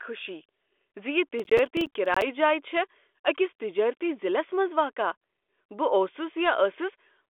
خوشی زِ یہ تجٲرتی کرایہ جاے چھےٚ أکس تجٲرتی ضلعس منٛز واقع، بہٕ اوسُس یا ٲسٕس